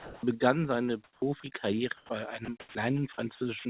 begann seine Profikarriere bei einem kleinen französischen